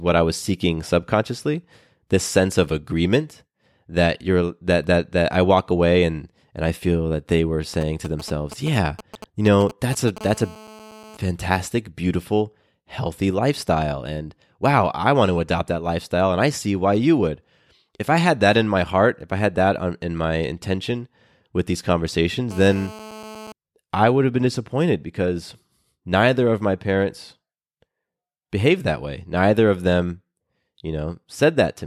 what I was seeking subconsciously, this sense of agreement that you're that that that I walk away and and I feel that they were saying to themselves, yeah, you know, that's a that's a fantastic, beautiful, healthy lifestyle and wow, I want to adopt that lifestyle and I see why you would. If I had that in my heart, if I had that on, in my intention with these conversations, then I would have been disappointed because neither of my parents behaved that way. Neither of them, you know, said that to